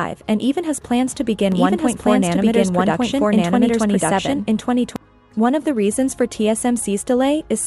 and even has plans to begin one4 nanometers production in 2027. One of the reasons for TSMC's delay is